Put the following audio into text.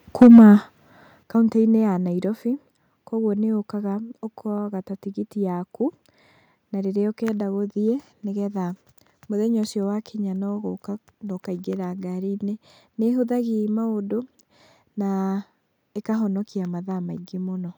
kuuma kauntĩ-inĩ ya Nairobi, koguo nĩ ũkaga ũkagata tigiti yaku, na rĩrĩa ũngĩenda gũthiĩ, nĩgetha mũthenya ũcio wakinya no gũka, ũkaingĩra ngari-inĩ. Nĩ ĩhũthagi maũndũ na ĩkahonokia mathaa maingĩ mũno.